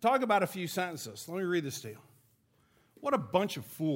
talk about a few sentences. Let me read this to you. What a bunch of fools.